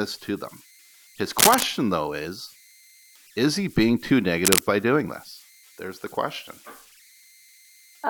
this to them. His question, though, is is he being too negative by doing this? There's the question.